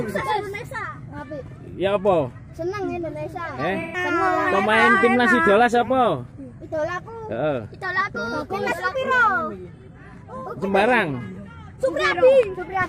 Ya apa? Seneng Indonesia. Eh? Enak. Pemain timnas idola siapa? Idolaku. Heeh. Idolaku. Timnas piro? Oh, Sembarang. Supriyadi,